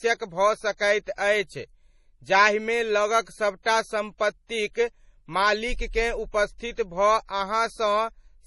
भऽ सकैत अछि जाहिमे लगक सबटा सम्पत्तिक मालिककेँ उपस्थित भऽअहाँसँ